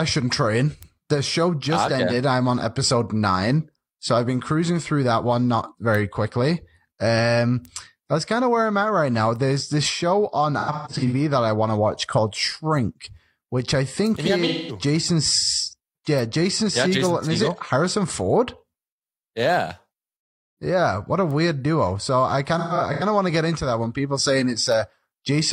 train. The show just okay. ended. I'm on episode nine. So, I've been cruising through that one not very quickly. Um, that's kind of where I'm at right now. There's this show on Apple TV that I want to watch called Shrink, which I think yeah, is Jason's. Yeah, Jason yeah, Segel and Segel. is it Harrison Ford? Yeah. Yeah, what a weird duo. So I kind of I kind of want to get into that when people saying it's uh,